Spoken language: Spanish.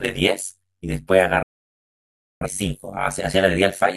de 10 y después agarraba cinco Hacía hacía las de diez al fallo y